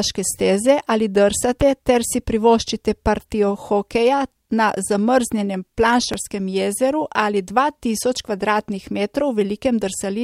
steze ali drsate ter si privoščite partijo hokeja na zamrznjenem Planšarskem jezeru ali dva tisoč kvadratnih metrov velikem drsališču